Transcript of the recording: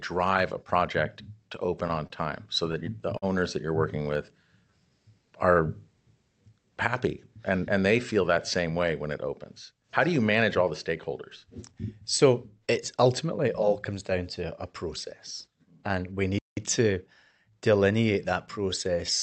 drive a project to open on time so that the owners that you're working with are happy and, and they feel that same way when it opens. How do you manage all the stakeholders? So it's ultimately all comes down to a process. And we need to delineate that process